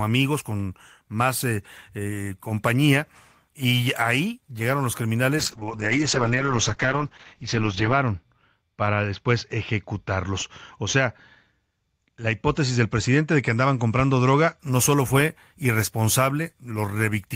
amigos, con más eh, eh, compañía, y ahí llegaron los criminales, de ahí de ese balneario los sacaron y se los llevaron para después ejecutarlos. O sea, la hipótesis del presidente de que andaban comprando droga no solo fue irresponsable, los revictimizó,